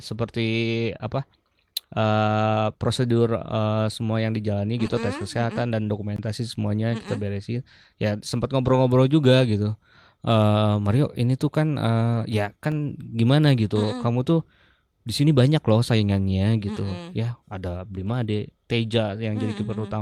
seperti apa uh, prosedur uh, semua yang dijalani gitu mm -hmm. tes kesehatan mm -hmm. dan dokumentasi semuanya mm -hmm. kita beresin. Ya sempat ngobrol-ngobrol juga gitu. Uh, Mario ini tuh kan uh, ya kan gimana gitu. Mm -hmm. Kamu tuh di sini banyak loh saingannya gitu mm -hmm. ya ada Blimade Teja yang mm -hmm. jadi kiper